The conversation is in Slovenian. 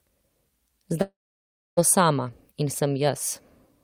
Zdaj sama in sem jaz.